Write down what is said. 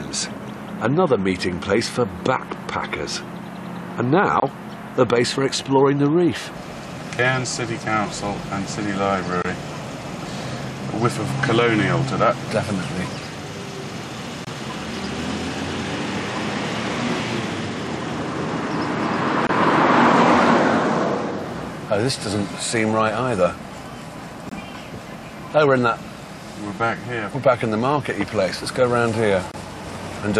another meeting place for backpackers. And now, the base for exploring the reef. Cairns City Council and City Library. A whiff of colonial to that. Definitely. Oh, this doesn't seem right either. Oh, we're in that we're back here. We're back in the markety place. Let's go around here and do